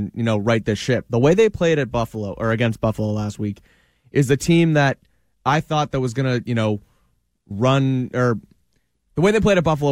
you know right this ship. The way they played at Buffalo or against Buffalo last week is the team that I thought that was gonna you know run or the way they played at Buffalo